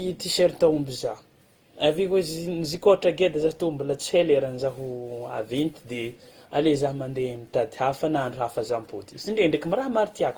tiserta omby zaho, avy eo aiza z- zio koa ohatra geda za tô mbôla tsy hay leran'izaho haventy de aleo za mandeha mitady hafa na andro hafa za mipody, izy ndre ndraiky mba raha maro tiàko